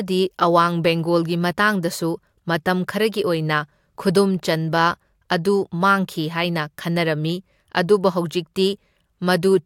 ꯑꯃꯗꯤ ꯑꯋꯥꯡ ꯕꯦꯡꯒꯣꯜꯒꯤ ꯃꯇꯥꯡꯗꯁꯨ ꯃꯇꯝ ꯈꯔꯒꯤ ꯑꯣꯏꯅ ꯈꯨꯗꯨꯝ ꯆꯟꯕ ꯑꯗꯨ ꯃꯥꯡꯈꯤ ꯍꯥꯏꯅ ꯈꯟꯅꯔꯝꯃꯤ, ꯑꯗꯨꯕꯨ ꯍꯧꯖꯤꯛꯇꯤ ꯃꯗꯨ